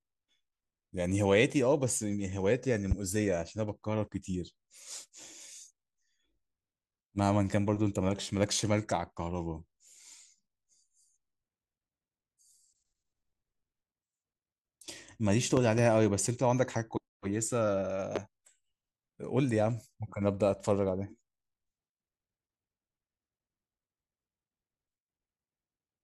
يعني هواياتي اه بس هواياتي يعني مؤذية عشان انا بتكهرب كتير مهما كان برضو انت مالكش مالكش ملك على الكهرباء ماليش تقول عليها قوي بس انت لو عندك حاجة كويسة قول لي يا عم ممكن ابدأ اتفرج عليها